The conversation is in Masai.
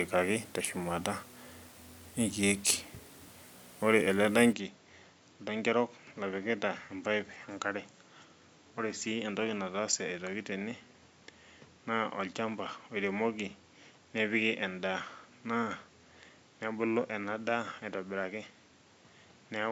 otiikaki teshumata inkiek. Ore ele tanki , oltanki orok lopikita emapipe enkare , ore sii entoki naatase aitoki tene , naa olchamba oiremoki nepiki endaa naa nebulu ena daa aitobiraki . Neeku